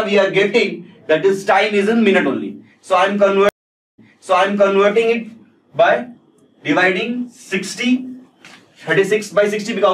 we are getting that is time is in minute only. So I am converting it by dividing 60 36 by 60 because